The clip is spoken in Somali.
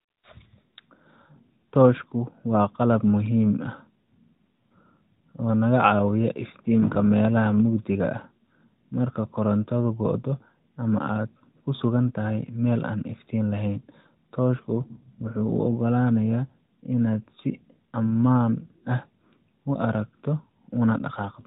Tooshku waa qalab muhiim ah oo naga caawiya iftiiminta meelaha mugdiga ah. Marka korontadu go'do ama aad ku sugan tahay meel aan iftiin lahayn, tooshku wuxuu kuu oggolaanayaa inaad si ammaan ah u aragto una dhaqaaqdo.